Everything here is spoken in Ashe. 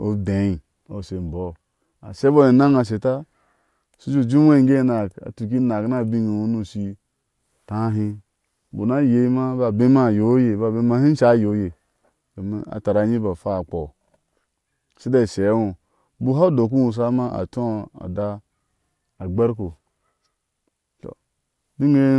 odé oshe mbɔɔ ashebɔɔ ni eneŋ a sheta u shu je u jeu u nwe in ge e nak a tuk i inak ni a bine mo ni ushii a táhe u biku ni a ayea ma aba a bema a yea oye aba abema a hinca yea o oye domin a a tari a nyi mbɔɔ a hwa akps akai. dae she ino u bik haŋu u dok i ino u saa ma a tu a ada a gberko u biŋe e iye nyom